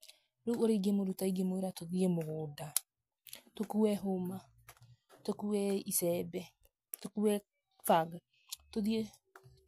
rĩu ũrĩa ingĩmũruta ingĩmwĩra tũthiĩ mũgũnda, tũkue hũma, tũkue icembe, tũkue banga, tũthiĩ,